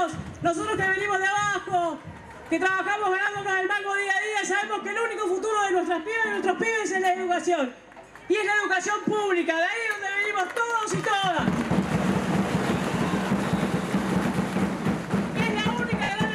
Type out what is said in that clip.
nosotros que venimos de abajo, que trabajamos ganándonos el mango día a día, sabemos que el único futuro de nuestras pibas y nuestros pibes es la educación, y es la educación pública, de ahí donde